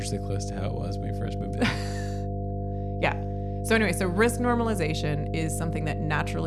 close to how it was when we first moved in. yeah. So, anyway, so risk normalization is something that naturally